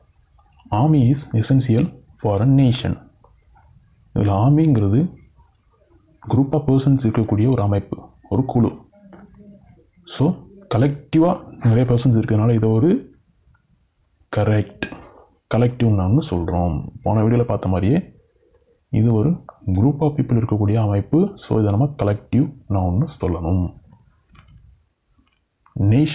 army is essential for a nation இதில் ஆர்மிங்கிறது group of persons இருக்கக்கூடிய ஒரு அமைப்பு ஒரு குழு ஸோ கலெக்டிவாக நிறைய பர்சன்ஸ் இருக்கிறதுனால இதை ஒரு கரெக்ட் கலெக்டிவ் நான் சொல்கிறோம் போன வீடியோவில் பார்த்த மாதிரியே இது ஒரு குரூப் ஆஃப் பீப்புள் இருக்கக்கூடிய அமைப்பு ஸோ இதை நம்ம கலெக்டிவ் ஒன்று சொல்லணும்